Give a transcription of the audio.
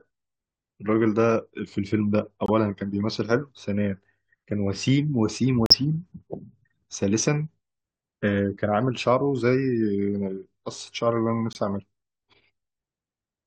الراجل ده في الفيلم ده اولا كان بيمثل حلو ثانيا كان وسيم وسيم وسيم ثالثا آه، كان عامل شعره زي آه، قصة شعر اللي انا نفسي اعملها